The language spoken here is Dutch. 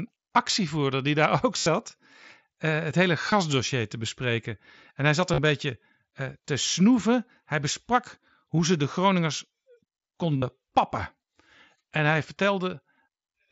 een actievoerder die daar ook zat. het hele gasdossier te bespreken. En hij zat een beetje te snoeven. Hij besprak hoe ze de Groningers konden pappen. En hij vertelde